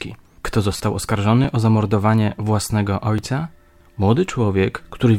Kto został oskarżony o zamordowanie własnego ojca? Młody człowiek, który